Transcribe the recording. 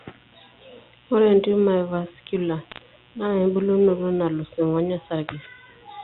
Ore entiuma evascular naa embulunoto nalus eng'ony osarge.